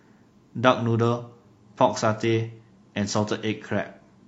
Duck Noodle Pork Satay and Salted Egg Crab